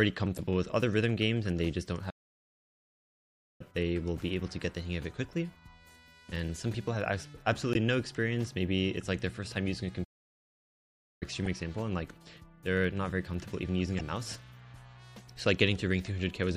already comfortable with other rhythm games and they just don't have but they will be able to get the hang of it quickly and some people have absolutely no experience. Maybe it's like their first time using a computer extreme example, and like they're not very comfortable even using a mouse. So like getting to ring 300k was